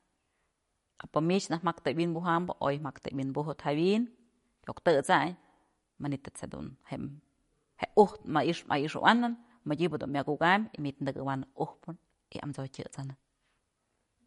a pë mich najk tëm wi'inbujambë oy jak tëm wi'inbujëb jawi'in iuk tësayn manytës jedun jem je'e ujtë ayxëwanë madyëbë dun myak ukambyë y myt tëkëwanë ujpë y amso'o tyësanë.